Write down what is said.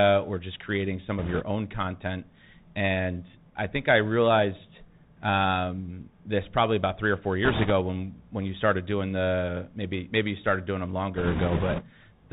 or just creating some of your own content. And I think I realized um, this probably about three or four years ago when when you started doing the maybe maybe you started doing them longer ago, but